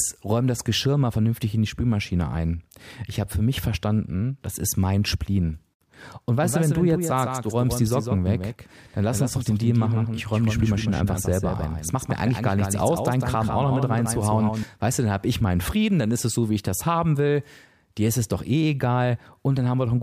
dieses räum das Geschirr mal vernünftig in die Spülmaschine ein. Ich habe für mich verstanden, das ist mein Spleen. Und weißt du, wenn du jetzt sagst, du räumst die Socken weg, dann lass uns doch den Deal machen, ich räume die Spülmaschine einfach selber ein. Es macht mir eigentlich gar nichts aus, deinen Kram auch noch mit reinzuhauen. Weißt du, dann habe ich meinen Frieden, dann ist es so, wie ich das haben will. Dir ist es doch eh egal und dann haben wir doch einen